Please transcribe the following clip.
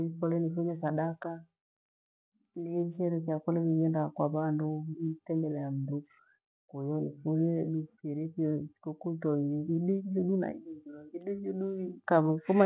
kole ni ifunya thadaka, nisherekea kole ni ighenda kwa vandu, itembelea mru kuya nifune isherekea thikukuu to kuyo Idi njidu na njrwa idi njidu ikamifuma